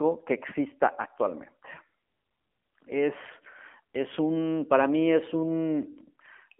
que exista actualmente. Es, es un, para mí es un,